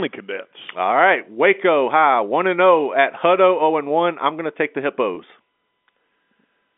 Cadets. All right, Waco High one and zero oh at Hutto zero oh and one. I'm going to take the Hippos.